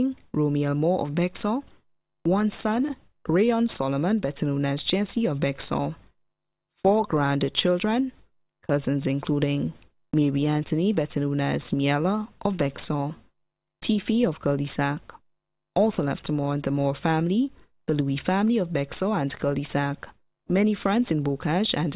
Romeo Moore of Bexar, one son, Rayon Solomon, better known as Jesse of Bexar, four grandchildren, cousins including Mary Anthony, better known as Miela of Bexar, Tifi of Gullisac, also left to mourn the Moore family, the Louis family of Bexar and Gullisac, many friends in Bocage and